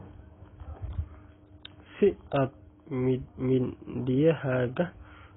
Si aad mindiyahaaga